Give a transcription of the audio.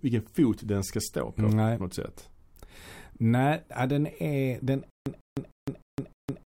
vilket, vilken fot den ska stå på Nej. något sätt. Nej, ja, den, är, den